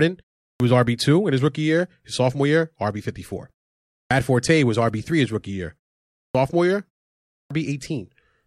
he was RB2 in his rookie year. His sophomore year, RB54. Matt Forte was RB3 his rookie year. Sophomore year, RB18.